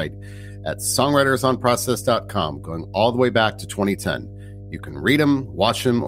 at songwritersonprocess.com, going all the way back to 2010. You can read them, watch them,